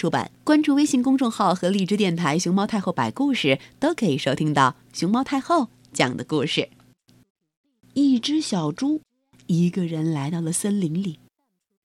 出版。关注微信公众号和荔枝电台“熊猫太后百故事”，都可以收听到熊猫太后讲的故事。一只小猪一个人来到了森林里。